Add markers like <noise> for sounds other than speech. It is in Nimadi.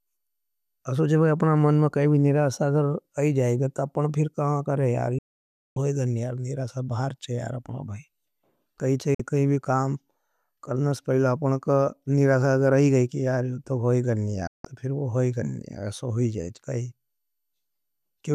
असो छे भाई अपना मन में कैवी निरासाजर आई जाएगा, तापन फिर कहा कर यार यो होई गन यार निरासाजर भार चे यार अपनों भाई। <noise> कैवी काम करना से पहले आपना का निरासाजर आई गए कि यार तो होई गन यार तो फिर वो होई गन यार सो होई जाएगा। अपना मन